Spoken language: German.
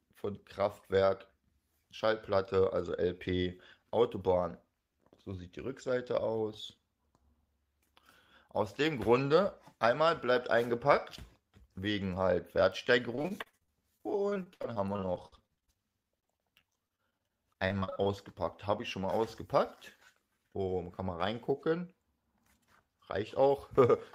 von Kraftwerk Schallplatte, also LP, Autobahn. So sieht die Rückseite aus. Aus dem Grunde, einmal bleibt eingepackt, wegen halt Wertsteigerung. Und dann haben wir noch einmal ausgepackt. Habe ich schon mal ausgepackt. Oh, kann man reingucken. Reicht auch.